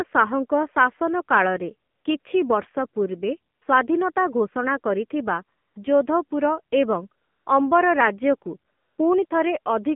ଶାହଙ୍କ ଶାସନକାଳରେ, କିଛି ବର୍ଷ ପୂର୍ବେ ସ୍ୱାଧୀନତା ଘୋଷଣା କରିଥିବା ଜୋଧପୁର ଏବଂ ଅମ୍ବର ରାଜ୍ୟକୁ ପୁଣିଥରେ